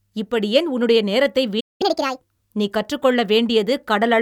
இப்படி ஏன் உன்னுடைய நேரத்தை வீணடிக்கிறாய்? நீ கற்றுக்கொள்ள வேண்டியது கடலளவு!